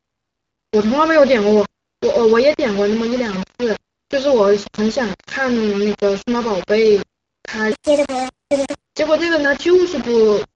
我从来没有点过，我我我我也点过那么一两次，就是我很想看那个数码宝贝，它接着播，就是它，结果那个人他就是不